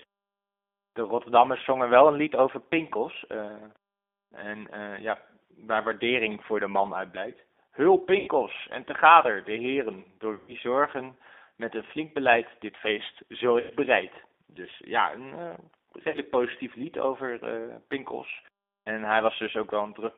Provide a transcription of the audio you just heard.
De Rotterdammers zongen wel een lied over Pinkels. en ja, waar waardering voor de man uit blijkt. Hul Pinkels en te gader de heren, door zorgen met een flink beleid dit feest zo bereid. Dus ja, een redelijk positief lied over uh, Pinkels. En hij was dus ook wel een druk